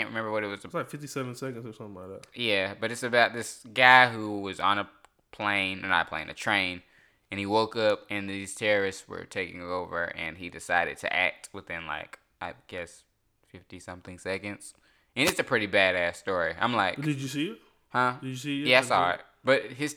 remember what it was. It's like 57 seconds or something like that. Yeah, but it's about this guy who was on a plane, not a plane, a train, and he woke up and these terrorists were taking over, and he decided to act within like I guess 50 something seconds. And it's a pretty badass story. I'm like, did you see it? Huh? Did you see it? Yeah, I saw it. But his